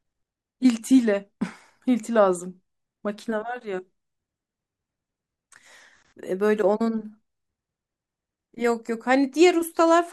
Hiltiyle. Hilti lazım. Makine var ya. e, böyle onun yok yok. Hani diğer ustalar